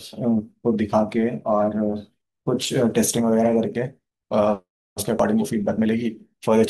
को दिखा के और अ, कुछ टेस्टिंग वगैरह करके अ, उसके अकॉर्डिंग फीडबैक मिलेगी फर्दर